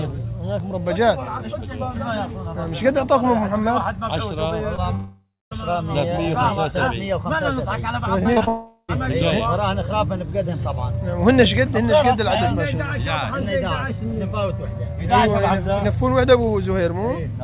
هناك مربجات مش نعم، قد اعطاكم ابو محمد 10 والله ما 10 375 375 ورانا خرافه بقدهم طبعا نعم، وهن ايش قد هن ايش قد العدد ما شاء الله 11 نفاوت وحده أيوة، ينفون وحده ابو زهير مو؟ إيه. آه،,